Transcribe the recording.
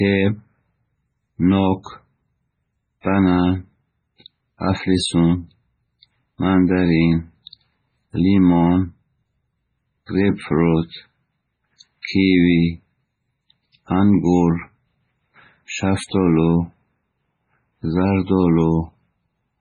себ, нок, банан, афлесун, мандарин, лимон, грейпфрут, киви, ангур, шафтолу, зардолу,